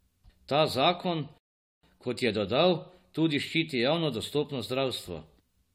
Ta zakon, kot je dodal, tudi ščiti javno dostopno zdravstvo.